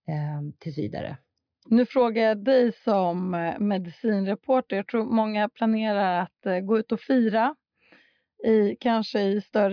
eh, tills vidare. Nu frågar jag dig som eh, medicinreporter. Jag tror många planerar att eh, gå ut och fira, i, kanske i större